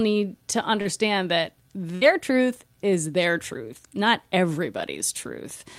need to understand that their truth is their truth, not everybody's truth.